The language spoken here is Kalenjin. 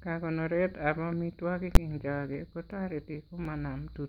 Kakonoret ab amitwogik eng' choge ko toreti komanam